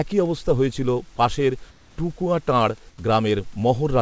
একই অবস্থা হয়েছিল পাশের টকূয়াটাঁড় গ্রামের মহোর